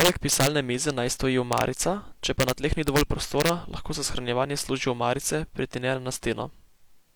Poleg pisalne mize naj stoji omarica, če pa na tleh ni dovolj prostora, lahko za shranjevanje služijo omarice, pritrjene na steno.